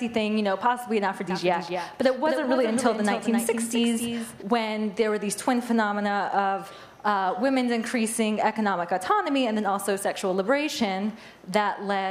thing, you know, possibly an aphrodisiac. But it wasn't really until the 1960s when there were these twin phenomena of uh, women's increasing economic autonomy and then also sexual liberation that led